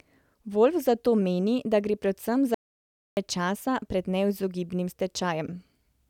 Volf zato meni, da gre predvsem za časa pred neizogibnim stečajem.